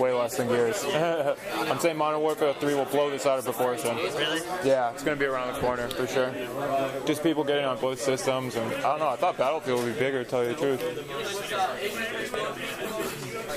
I'm saying Modern Warfare 3 will blow this out of proportion. Really? Yeah, it's going to be around the corner for sure. Just people getting on both systems, and I don't know. I thought Battlefield would be bigger, to tell you the truth.